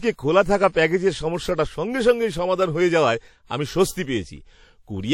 থেকে খোলা থাকা প্যাকেজের সমস্যাটা সঙ্গে সঙ্গেই সমাধান হয়ে যাওয়ায় আমি স্বস্তি পেয়েছি। ক্যুরিয়ার